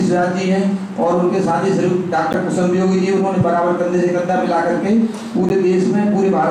जी हैं और उनके साथी श्री डॉक्टर कुसुम योगी जी उन्होंने बराबर कंधे से कंधा मिला करके पूरे देश में पूरे भारत